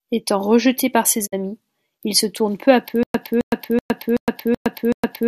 Étant rejeté par ses amis, il se tourne peu à peu